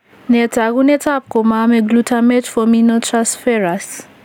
Nee taakunetaab komaame glutamate formiminotrasferase?